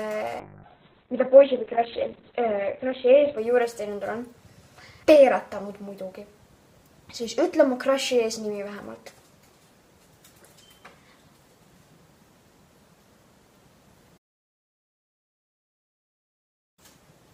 äh,, mida poisi või Crushi ees äh,, Crushi ees või juures teinud olen, peeratanud muidugi, siis ütle mu Crushi ees nimi vähemalt